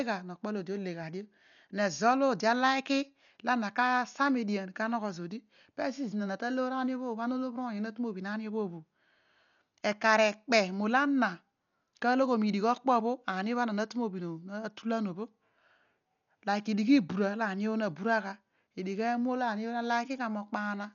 gha nokpo lo odi olegha dio ezo olo odi alilei molo ana ka asa median kanogho zodi pezo idi na taloor anibhobh bzo, anane olobhir oony obho natu mobhin ani- bhobh ekar ekpe molo ana kologhon idigh okpobho eni bho ana natu mobhin bho atuan bho